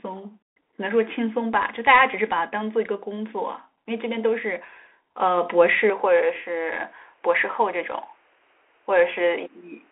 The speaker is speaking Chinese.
松，只能说轻松吧，就大家只是把它当做一个工作，因为这边都是呃博士或者是博士后这种，或者是已经